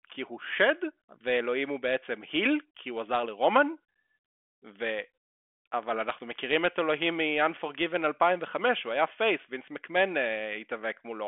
כי הוא שד, ואלוהים הוא בעצם היל, כי הוא עזר לרומן, ו... אבל אנחנו מכירים את אלוהים מ-Unforgiven 2005, הוא היה פייס, וינס מקמן אה, התאבק מולו.